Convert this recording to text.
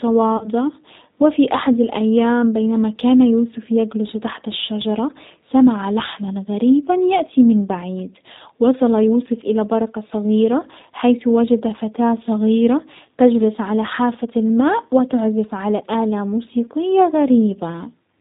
متواضع، وفي احد الايام بينما كان يوسف يجلس تحت الشجرة، سمع لحنا غريبا يأتي من بعيد. وصل يوسف الى بركة صغيرة حيس وجد فتاة صغيرة تجلس على حافة الماء وتعزف على الة موسيقية غريبة.